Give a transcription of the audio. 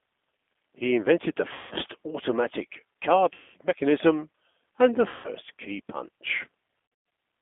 He invented the first automatic card-feed mechanism and the first keypunch.